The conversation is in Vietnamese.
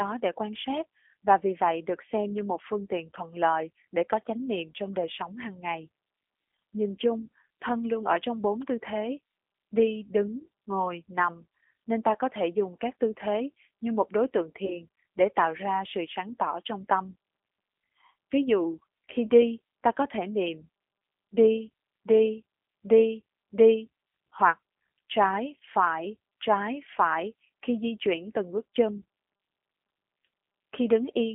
đó để quan sát và vì vậy được xem như một phương tiện thuận lợi để có chánh niệm trong đời sống hàng ngày. Nhìn chung, thân luôn ở trong bốn tư thế, đi, đứng, ngồi, nằm nên ta có thể dùng các tư thế như một đối tượng thiền để tạo ra sự sáng tỏ trong tâm. Ví dụ, khi đi, ta có thể niệm đi, đi, đi, đi hoặc trái, phải, trái, phải khi di chuyển từng bước chân. Khi đứng yên,